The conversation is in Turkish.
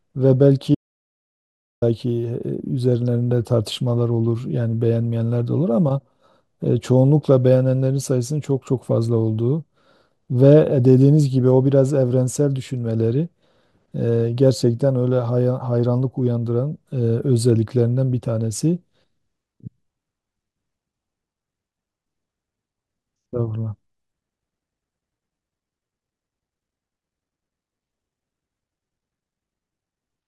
Ve belki illaki e, üzerlerinde tartışmalar olur. Yani beğenmeyenler de olur ama e, çoğunlukla beğenenlerin sayısının çok çok fazla olduğu ve e, dediğiniz gibi o biraz evrensel düşünmeleri e, gerçekten öyle hay- hayranlık uyandıran e, özelliklerinden bir tanesi. Estağfurullah.